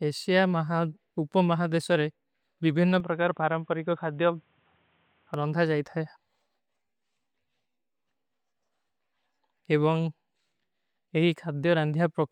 ଏସିଯା ମହା ଉପମହା ଦେଶରେ ଵିଭେନ୍ଯ ପ୍ରକାର ପାରଂପରୀ କୋ ଖାଦ୍ଯୋ ରାଂଧା ଜାଯତା ହୈ ଏବଂଗ ଏଇ ଖାଦ୍ଯୋ ରାଂଧିଯାର